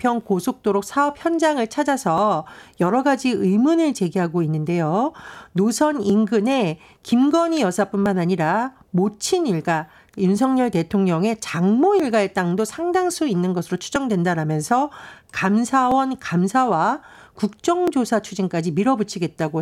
고속도로 사업 현장을 찾아서 여러 가지 의문을 제기하고 있는데요. 노선 인근에 김건희 여사뿐만 아니라 모친 일가 윤석열 대통령의 장모 일가의 땅도 상당수 있는 것으로 추정된다라면서 감사원 감사와 국정조사 추진까지 밀어붙이겠다고